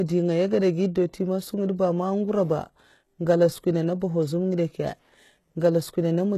dè ngaya agèda gè durty ko sungèd ba man ngura ngèla sungaya ana mbwahwazum'ngèla sungay na